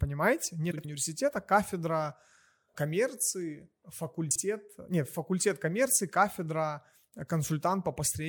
понимаете? Нет университета, кафедра коммерции, факультет... Нет, факультет коммерции, кафедра консультант по построению